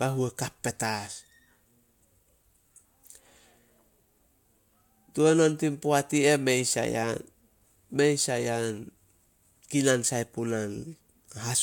pa huo kap petas." Tuan on tin poat i eh, mei sai ah, mei sai an kinan sai puna